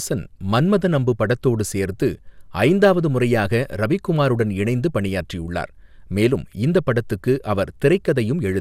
மன்மதன் அம்பு படத்தோடு சேர்த்து ஐந்தாவது முறையாக ரவிக்குமாருடன் இணைந்து பணியாற்றியுள்ளார் மேலும் இந்தப் படத்துக்கு அவர் திரைக்கதையும்